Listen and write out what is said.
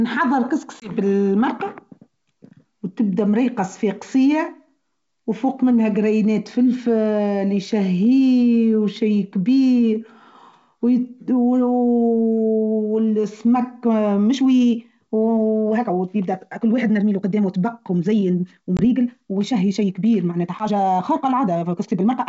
نحضر كسكسي بالمرقة وتبدأ مريقص في قصية وفوق منها جرينات فلفل يشهي وشي كبير والسمك مشوي وهيك ويبدأ كل واحد نرميله قدامه تبق ومزين ومريقل ويشهي شي كبير معناته حاجة خارقة العادة في كسكسي بالمرقة